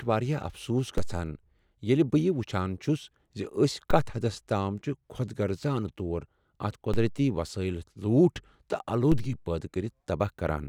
واریاہ افسوس گژھان ییٚلہِ بہٕ یہِ وٕچھان چُھس زِ أسۍ کتھ حدس تام چھ خۄد غرضانہٕ طور اتھ قۄرتی وسٲیل لوٹھ تہٕ آلودگی پٲدٕ کٔرِتھ تباہ کران۔